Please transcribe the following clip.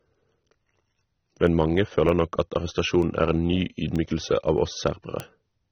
Men mange føler nok at arrestasjonen er en ny ydmykelse av oss serbere.